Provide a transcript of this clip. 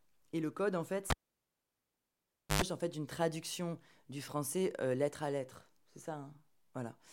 et le code, en fait, proche en fait d'une traduction du français euh, lettre à lettre. C'est ça. Hein. voilà.